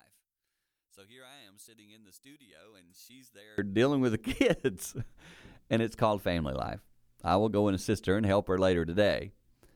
life. So here I am sitting in the studio and she's there dealing with the kids. and it's called family life. I will go and assist her and help her later today.